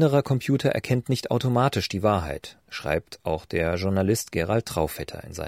innerer Computer erkennt nicht automatisch die Wahrheit, schreibt auch der Journalist Gerald Traufetter in seinem